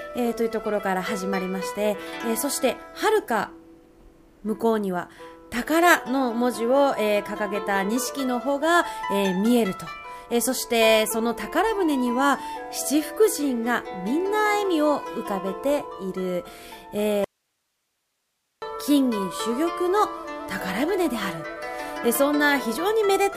えー、というところから始まりまして、えー、そしてはるか向こうには「宝」の文字を、えー、掲げた錦の穂が、え見えると。えそしてその宝船には七福神がみんな笑みを浮かべている、え金銀珠玉の宝船である、えそんな非常にめで